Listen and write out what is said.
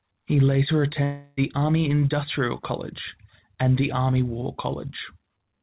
He later attended the Army Industrial College, and the Army War College.